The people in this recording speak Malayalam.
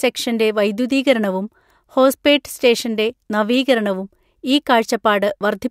സെക്ഷന്റെ വൈദ്യുതീകരണവും ഹോസ്പേട്ട് സ്റ്റേഷന്റെ നവീകരണവും ഈ കാഴ്ചപ്പാട്